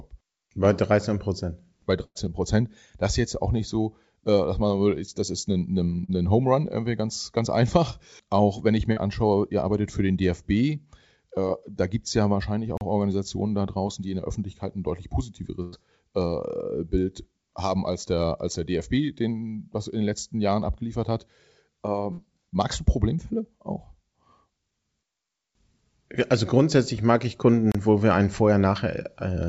Bei 13 Prozent. Bei 13 Prozent. Das ist jetzt auch nicht so, äh, dass man das ist ein, ein, ein Home Run, irgendwie ganz, ganz einfach. Auch wenn ich mir anschaue, ihr arbeitet für den DFB, äh, da gibt's ja wahrscheinlich auch Organisationen da draußen, die in der Öffentlichkeit ein deutlich positiveres äh, Bild haben als der, als der DFB, den, was in den letzten Jahren abgeliefert hat. Ähm, magst du Problemfälle auch? Also grundsätzlich mag ich Kunden, wo wir einen Vorher-Nachher-Effekt